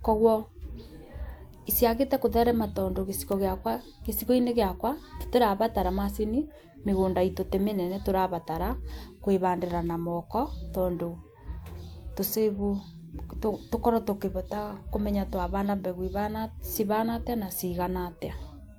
koguo ciagĩte kũtherema gĩcigo-inĩ gĩakwa tũtirabatara macini mĩgũnda itũ ti mĩnene tũrabatara kwĩbandĩra na moko tondũ tũkorwo tũkĩbota kũmenya, twabanda mbegũ ibana atĩa na cigana atĩa.